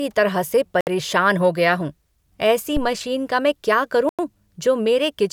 तरह से परेशान हो गया हूँ। ऐसी मशीन का मैं क्या करूँ जो मेरे